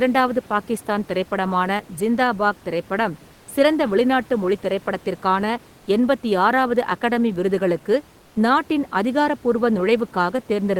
இரண்டாவது பாகிஸ்தான் திரைப்படமான ஜிண்தா பாக் திரைப்படம் சிறந்த வெளிநாட்டு மொழித் திரைப்படத்திற்கான எண்பத்தி ஆறாவது அகாடமி விருதுகளுக்கு நாட்டின் அதிகாரப்பூர்வ நுழைவுக்காகத்